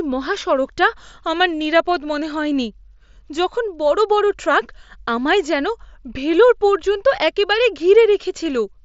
মহাসড়কটা আমার নিরাপদ মনে হয়নি, যখন বড় বড় ট্রাক আমায় যেন ভেলোর পর্যন্ত একেবারে ঘিরে রেখেছিল।